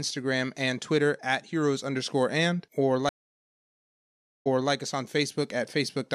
Instagram and Twitter at heroes underscore and or like us on Facebook at facebook.com